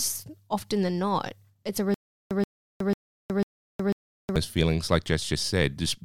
most often than not, it's a those feelings, like Jess just said, just